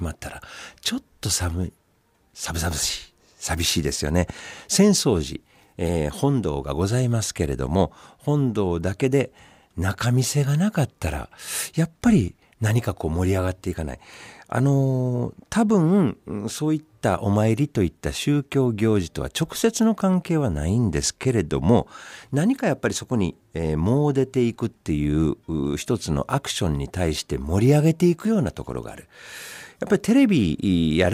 まったらちょっと寒い寒々しい寂しいですよね。浅草寺えー、本堂がございますけれども本堂だけで仲見世がなかったらやっぱり何かこう盛り上がっていかない。あのー、多分そういったお参りといった宗教行事とは直接の関係はないんですけれども何かやっぱりそこに、えー、もう出ていくっていう一つのアクションに対して盛り上げていくようなところがある。やっぱりテレビや